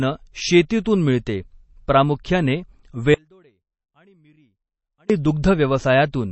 शेतीतून मिळते, प्रामुख्याने आणि दुग्धव्यवसायातून.